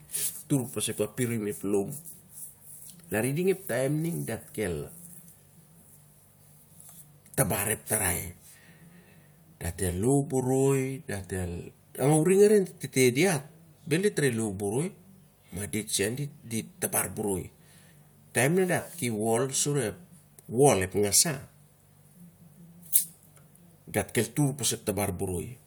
Tur pas ep adirim ep lom lari ding ep taim ning dat kel tur pas ep lom. Lari ding ep taimi ning dat kel tur pas ep tabar ep tarai lou boroi, ma uring and e tete diat bel dit rere lou boroi, ma dit send it rere tabar boroi taim na di and sur ep ad ep nagasa dat kel tur pas ep tabar boroi.